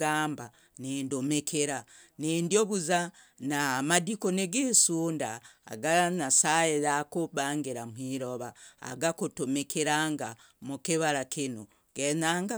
mgamba nindumikira nindiovuza namadiku nisunda aganyasaye yakubangira mwirova agakutumikira mkiraa kinu, ganyenyanga